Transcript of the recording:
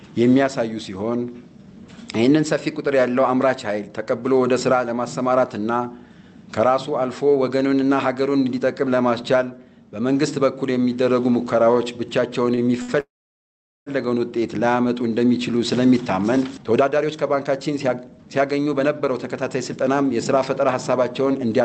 የሚያሳዩ ሲሆን ይህንን ሰፊ ቁጥር ያለው አምራች ኃይል ተቀብሎ ወደ ስራ ለማሰማራትና ከራሱ አልፎ ወገኑንና ሀገሩን እንዲጠቅም ለማስቻል በመንግስት በኩል የሚደረጉ ሙከራዎች ብቻቸውን የሚፈለገውን ውጤት ላያመጡ እንደሚችሉ ስለሚታመን ተወዳዳሪዎች ከባንካችን ሲያገኙ በነበረው ተከታታይ ስልጠናም የስራ ፈጠራ ሀሳባቸውን